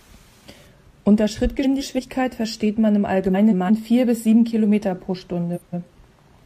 Unter Schrittgeschwindigkeit versteht man im Allgemeinen vier bis sieben Kilometer pro Stunde.